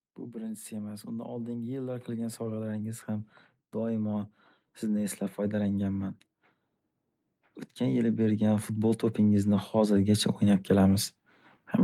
bu birinchisi emas. Undan oldingi yillar qilgan sovgalaringiz ham doimo sizni eslab foydalanganman. O’tgan yili bergan futbolto’pingizni hozirgacha o’ynab kelamiz.